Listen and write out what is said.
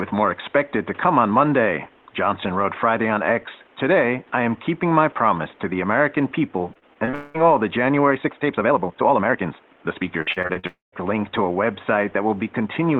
with more expected to come on Monday. Johnson wrote Friday on X Today, I am keeping my promise to the American people and making all the January 6 tapes available to all Americans. The speaker shared a direct link to a website that will be continuously